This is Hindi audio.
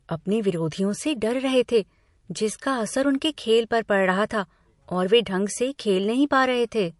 अपने विरोधियों से डर रहे थे जिसका असर उनके खेल पर पड़ रहा था और वे ढंग से खेल नहीं पा रहे थे।